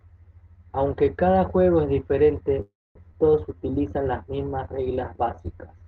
Aunque cada juego es diferente, todos utilizan las mismas reglas básicas.